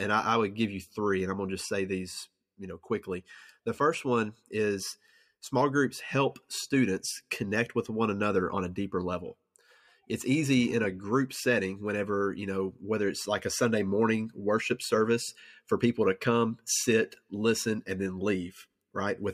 and I, I would give you three, and I'm going to just say these, you know, quickly. The first one is small groups help students connect with one another on a deeper level it's easy in a group setting whenever you know whether it's like a sunday morning worship service for people to come sit listen and then leave right